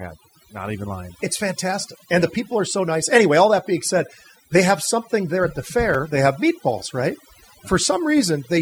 had. Not even lying. It's fantastic. And the people are so nice. Anyway, all that being said, they have something there at the fair. They have meatballs, right? Yeah. For some reason, they